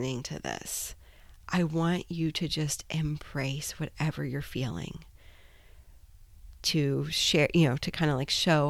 to this, I want you to just embrace whatever you're feeling to share, you know, to kind of like show